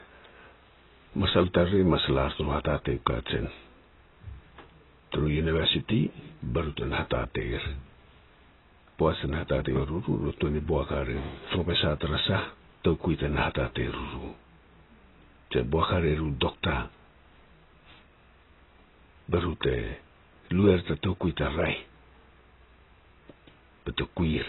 Masal tariri mas lar tur hatatei u kajen, turu University, be ru te na hatateir. Poaj te na hatatei ua ruru, be ru te tuan ni boak hare ru Professor tara sa toukui te na hatatei er ruru, je boak hare ru Doctor be ru te lu er ta toukui ta raeh, bete kuir,